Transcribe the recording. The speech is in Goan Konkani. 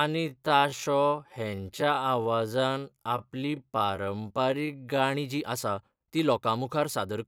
आनी ताशो हेंच्या आवाजान आपली पारंपरीक गाणी जीं आसा ती लोकां मुखार सादर